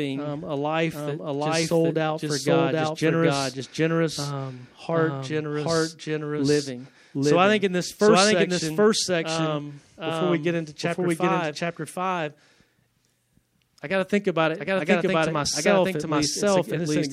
um, a life that just sold out for God, just generous um, heart, generous living. So I think in this first section, um, before we get into chapter five, I got to think about it. I got to think to myself at least.